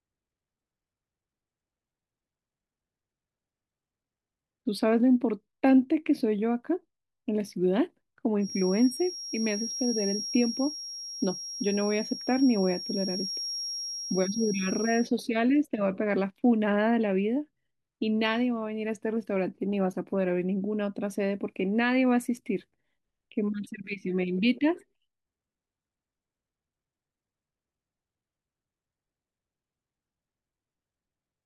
¿Tú sabes lo importante que soy yo acá en la ciudad como influencer y me haces perder el tiempo? No, yo no voy a aceptar ni voy a tolerar esto. Voy a subir las redes sociales, te voy a pegar la funada de la vida y nadie va a venir a este restaurante ni vas a poder abrir ninguna otra sede porque nadie va a asistir. Qué mal servicio. ¿Me invitas?